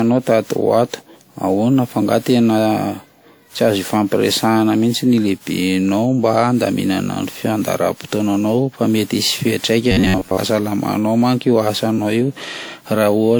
ianao tato ho ato, ahoana fa angaha tena tsy azo ifampiresahana mihitsy ny lehibeanao mba hadaminana ny fandahararam-potoananao fa mety hisy fihatraikany amin'ny fahasalamanao manko io asanao io raha ohatra